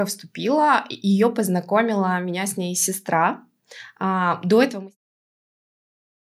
вступила, ее познакомила меня с ней сестра. А, до этого мы с ней не были знакомы, то есть мы с ней